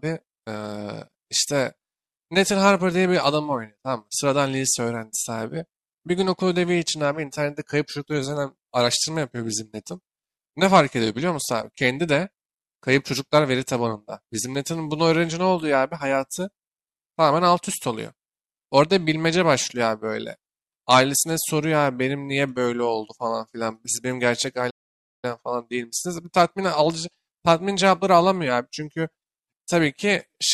Ee, işte Nathan Harper diye bir adam oynuyor. Tamam mı? Sıradan lise öğrencisi abi. Bir gün okul ödevi için abi internette kayıp çocuklar üzerine araştırma yapıyor bizim Nathan. Ne fark ediyor biliyor musun abi? Kendi de kayıp çocuklar veri tabanında. Bizim Nathan'ın bunu öğrenince ne oluyor abi? Hayatı tamamen alt üst oluyor. Orada bilmece başlıyor abi böyle. Ailesine soruyor abi benim niye böyle oldu falan filan. Siz benim gerçek ailem falan değil misiniz? Bu tatmin alıcı tatmin cevapları alamıyor abi. Çünkü tabii ki